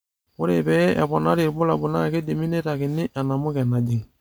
ore pee eponari irbulabol naa keidimi neitakini enamuke najing'